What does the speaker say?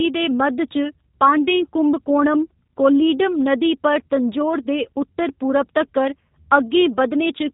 दे मद्ध च, पांड्यें कुंभकोणम, कोल्लीडम नदी पर तंजौर दे उत्तर पूरब तक्कर अग्गें बधने च